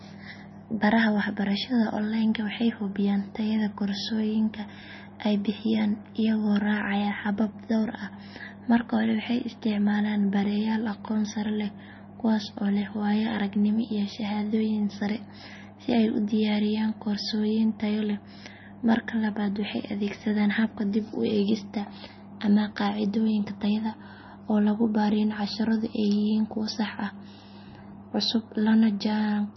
Baraha waxbarashada online ka waxay hubiyaan tayada koorsooyinka ay bixiyaan iyagoo raacaya habab dhowr ah. Marka hore waxay isticmaalaan bareyaal aqoon sare leh kuwaas oo leh waayo aragnimo iyo shahaadooyin sare si ay u diyaariyaan koorsooyin tayo leh. Marka labaad waxay adeegsadaan habka dib u eegista ama "qaacidooyinka tayada" oo lagu baaro in casharradu ay yihiin kuwo sax ah, cusub, lana jaan